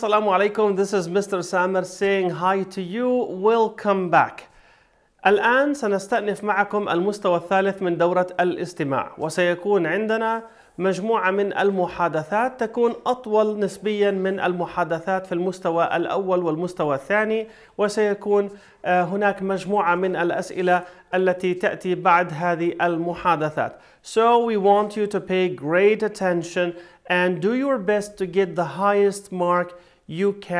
Salaam alaikum. This is Mr. Samer saying hi to you. Welcome back. الآن سنستأنف معكم المستوى الثالث من دورة الاستماع وسيكون عندنا مجموعة من المحادثات تكون أطول نسبيا من المحادثات في المستوى الأول والمستوى الثاني وسيكون آه، هناك مجموعة من الأسئلة التي تأتي بعد هذه المحادثات So we want you to pay great attention and do your best to get the highest mark you can